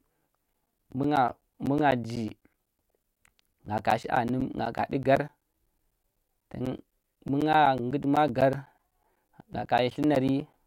mbu nga ji nga kaa shi anum nga ka ndu gar mbu nga ngut maa gari nga ka yhi llunari